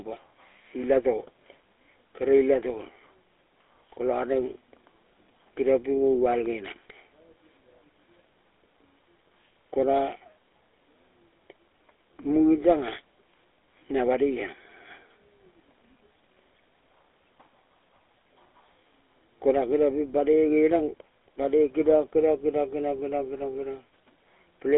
ipoa ilatogo. Kere ilatogo kola neng geniong ping ngoval nge neng kona munging tanga na banoia. Konang keniang ping panoi ngeneng panoi keniong, keniong, keniong, keniong, keniong peleing